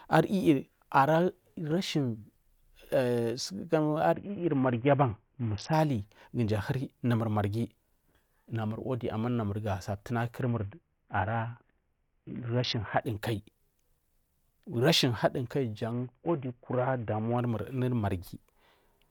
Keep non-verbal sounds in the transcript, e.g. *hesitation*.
anyiyiri ararshin *hesitation* anyiri marghi ban misali kumji ahuri marghi kumdu ahuri namur wodi, ama namur gasa tunakur kurmur ara rashin hadinkai rashin hadinkai jan wodi kura damuwamu anuri marighi